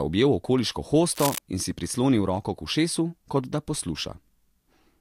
zaobjel okoliško hosto in si prislonil roko k ušesu, kot da posluša.